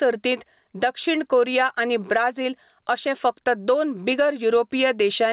सर्तींत दक्षिण कोरिया आनी ब्राझील अशे फकत दोन बिगर युरोपीय देशांनी